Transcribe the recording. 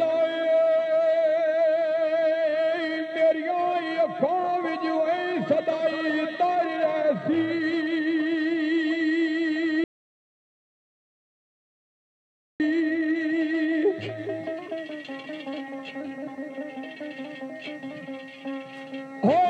night.